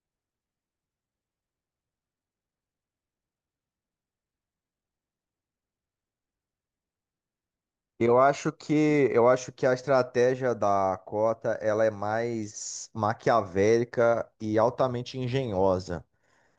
eu acho que eu acho que a estratégia da cota ela é mais maquiavélica e altamente engenhosa,